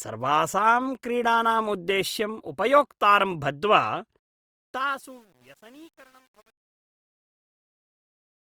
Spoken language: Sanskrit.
सर्वासां क्रीडाणाम् उद्देश्यम् उपयोक्तारं बद्ध्वा तासु व्यसनीकरणं भवति, अतः अहम्